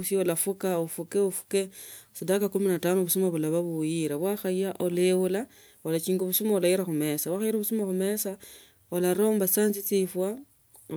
machi khumaika khukhaiya kakhaiya kakharabachila olaramo busie shidakika kumi na tano busuma bula baa buyire bwakhaiya uleula ulachinga busuma norela khumesa nowakhama khumesa ularomba chisahani chio chifwa